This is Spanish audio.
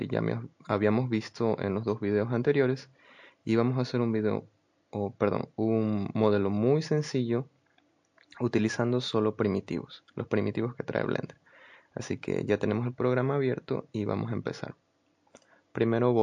ya habíamos visto en los dos videos anteriores y vamos a hacer un video, o perdón, un modelo muy sencillo utilizando solo primitivos, los primitivos que trae Blender. Así que ya tenemos el programa abierto y vamos a empezar. Primero